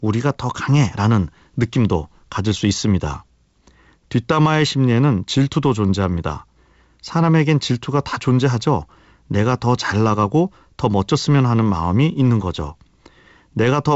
우리가 더 강해라는 느낌도 가질 수 있습니다. 뒷담화의 심리에는 질투도 존재합니다. 사람에겐 질투가 다 존재하죠. 내가 더 잘 나가고 더 멋졌으면 하는 마음이 있는 거죠. 내가 더